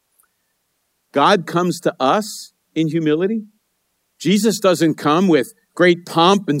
God comes to us in humility. Jesus doesn't come with great pomp and